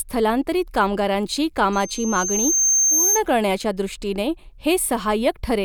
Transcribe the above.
स्थलांतरित कामगारांची कामाची मागणी पूर्ण करण्याच्या दृष्टीने हे सहाय्यक ठरेल.